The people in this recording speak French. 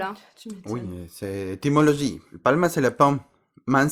là. Oui, c'est étymologie. Palma, c'est la pomme. Mansi,